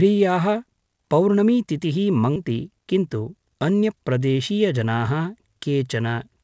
आन्ध्रीयाः पौर्णमीतिथिः चिन्तयन्ति किन्तु अन्यप्रदेशीयजनाः केचन